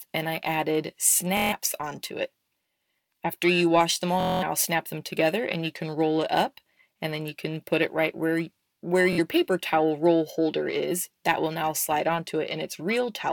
and I added snaps onto it. After you wash them all, now snap them together and you can roll it up and then you can put it right where where your paper towel roll holder is. That will now slide onto it and it's real towels,